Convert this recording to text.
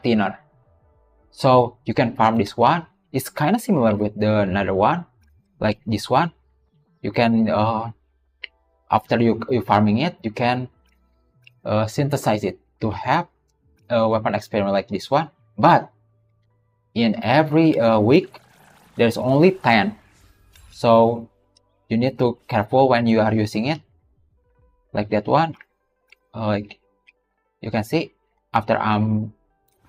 thinner so you can farm this one it's kind of similar with the another one like this one you can uh, after you, you farming it you can uh, synthesize it to have a weapon experiment like this one but in every uh, week there's only 10 so you need to careful when you are using it like that one uh, like you can see after I'm